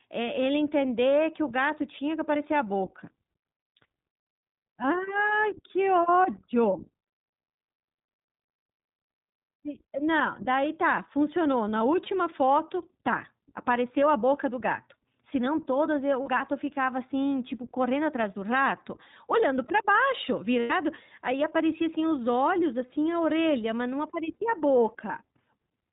eh, ele entender que o gato tinha que aparecer a boca. Ai, que ódio! E- Não, daí tá, funcionou. Na última foto, tá, apareceu a boca do gato. Se não todas, eu- o gato ficava assim, tipo, correndo atrás do rato, olhando para baixo, virado. Aí aparecia assim os olhos, assim a orelha, mas não aparecia a boca.